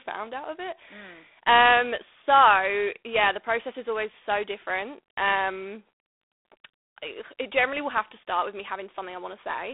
profound out of it. Mm. Um, so, yeah, the process is always so different. Um, it generally will have to start with me having something I want to say.